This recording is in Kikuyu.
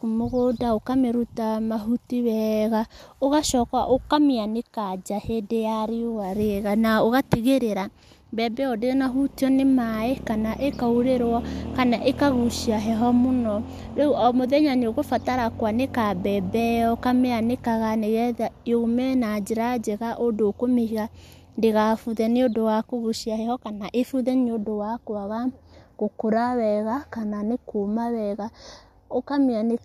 mũgũnda, ũkamĩruta mahuti weega, ũgacoka, ũkamĩanĩka nja hĩndĩ ya riũwa rĩega, na ũgatigĩrĩra mbembe ĩyo ndĩnahũtio nĩ maĩ, kana ĩkairĩrwo, kana ĩkagucia heho mũno, rĩu o mũthenya nĩ ũgũbatara kwanĩka mbembe ĩyo, ũkamĩanĩkaga nĩgetha yũme, na njĩra njega, ũndũ ũkũmĩiga ndĩgabuthe, nĩũndũ wa kũgucia heho, kana ĩbuthe nĩũndũ wa kwaga gũkũra wega, kana nĩ kũũma wega, ũkamĩanĩka